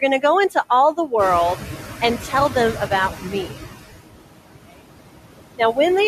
going to go into all the world and tell them about me. Okay? Now, when they